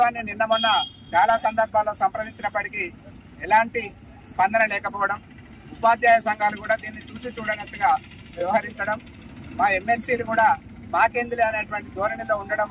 నిన్న మొన్న చాలా సందర్భాల్లో సంప్రదించినప్పటికీ ఎలాంటి స్పందన లేకపోవడం ఉపాధ్యాయ సంఘాలు కూడా దీన్ని చూసి చూడనట్టుగా వ్యవహరించడం మా ఎమ్మెల్సీలు కూడా మాకేందులే అనేటువంటి ధోరణిలో ఉండడం